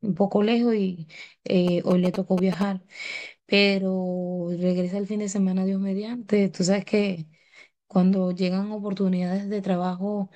un poco lejos y eh, hoy le tocó viajar. Pero regresa el fin de semana, Dios mediante. Tú sabes que cuando llegan oportunidades de trabajo